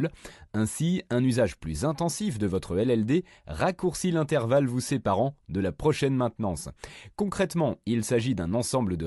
Ainsi, un usage plus intensif de votre LLD raccourcit l'intervalle vous séparant de la prochaine maintenance. Concrètement, il s'agit d'un ensemble de